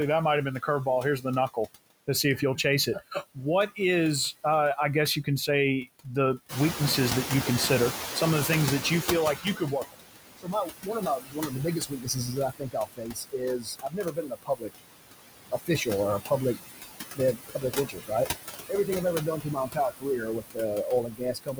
that might have been the curveball. Here's the knuckle to see if you'll chase it. what is uh, I guess you can say the weaknesses that you consider, some of the things that you feel like you could work on. So my one of my one of the biggest weaknesses that I think I'll face is I've never been in a public official or a public they had public interest, right? Everything I've ever done to my entire career with the oil and gas companies